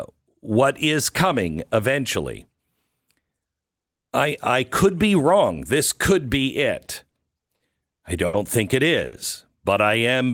what is coming eventually. I, I could be wrong. This could be it. I don't think it is but I am